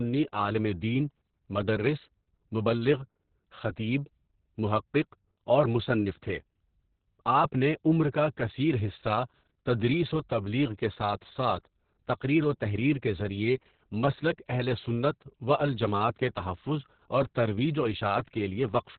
سنی عالم دین، مدرس، مبلغ، خطیب، محقق اور مصنف تھے آپ نے عمر کا کثیر ،حصہ تدریس وتبلیغ کے ساتھ ساتھ تقریر و تحریر کے ذریعے مسلک اہلسنت والجماعت کے تحفظ اور ترویج و اشاعت کےلیے وقف